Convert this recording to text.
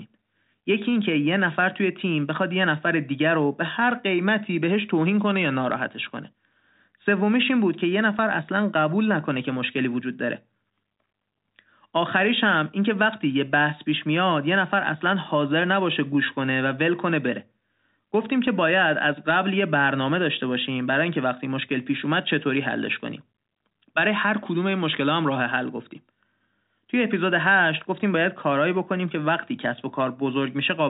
یکی این که یه نفر توی تیم بخواد یه نفر دیگر رو به هر قیمتی بهش توهین کنه یا ناراحتش کنه سومیش این بود که یه نفر اصلا قبول نکنه که مشکلی وجود داره آخریش هم اینکه وقتی یه بحث پیش میاد یه نفر اصلا حاضر نباشه گوش کنه و ول کنه بره گفتیم که باید از قبل یه برنامه داشته باشیم برای اینکه وقتی مشکل پیش اومد چطوری حلش کنیم برای هر کدوم این مشکل هم راه حل گفتیم توی اپیزود 8 گفتیم باید کارهایی بکنیم که وقتی کسب و کار بزرگ میشه قابل